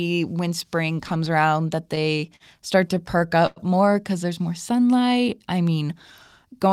when spring comes around that they start to perk up more cuz there's more sunlight. I mean, going